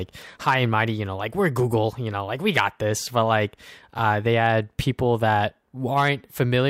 high and mighty, you know, like we're Google, you know, like we got this, but like uh, they had people that aren't familiar